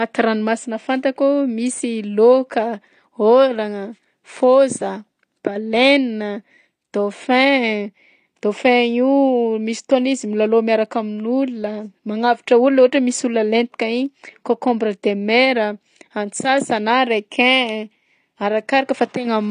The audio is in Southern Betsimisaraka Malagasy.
ranomasina fantako: misy laoka, ôragna, fôza, baleine, dauphin, dauphin io misy fotoana izy milalao miaraka amin'olona, magnavotra olona ohatra hod misy olona lentika iny, concombre de mer, antsansa na requin, arakaraka fa tegna